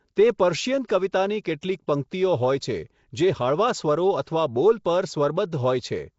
તે પર્શિયન કવિતાની કેટલીક પંક્તિઓ હોય છે, જે હળવા સ્વરો અથવા બોલ પર સ્વરબદ્ધ હોય છે.